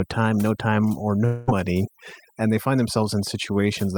time, no time or no money. And they find themselves in situations